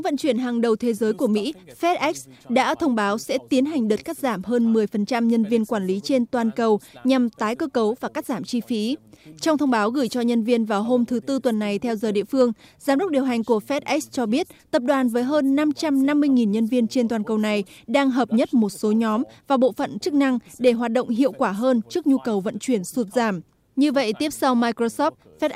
vận chuyển hàng đầu thế giới của Mỹ FedEx đã thông báo sẽ tiến hành đợt cắt giảm hơn 10% nhân viên quản lý trên toàn cầu nhằm tái cơ cấu và cắt giảm chi phí. Trong thông báo gửi cho nhân viên vào hôm thứ Tư tuần này theo giờ địa phương, Giám đốc điều hành của FedEx cho biết tập đoàn với hơn 550.000 nhân viên trên toàn cầu này đang hợp nhất một số nhóm và bộ phận chức năng để hoạt động hiệu quả hơn trước nhu cầu vận chuyển sụt giảm. Như vậy, tiếp sau Microsoft, FedEx